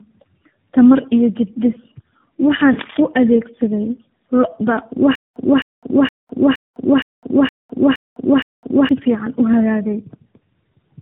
tamar iyo jir dhis, waxan u adeegsadey lo'da, waxana si fican u hagaage.